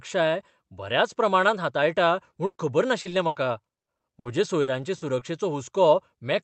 सुरक्षाय बऱ्याच प्रमाणांत हाताळटा म्हूण खबर नाशिल्लें म्हाका! म्हजे सोयऱ्यांचे सुरक्षेचो हुस्को